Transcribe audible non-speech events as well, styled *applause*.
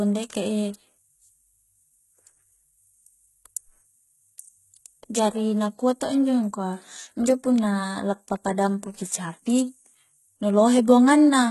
ndeke *hesitation* jari nakua to injo angkua injo punna la paka dampu ki capi nu lohe buangang na